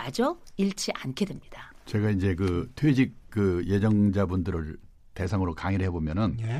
잃지 않게 됩니다. 제가 이제 그 퇴직 그 예정자분들을 대상으로 강의를 해보면은 예?